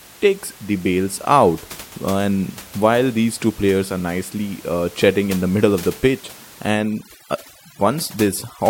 takes the bails out. Uh, and while these two players are nicely uh, chatting in the middle of the pitch, and uh, once this